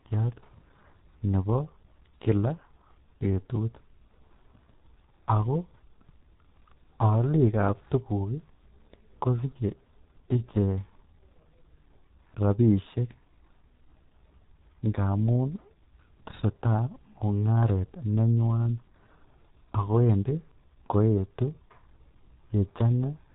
makatiat nebo kila betut ak ko oliikab tukuk kosiche ichek rabishek ngamun teseta mungaret nenywan ak ko wendi koyetu yechanga